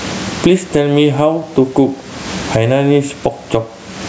please tell me how to cook Hainanese Pork Chop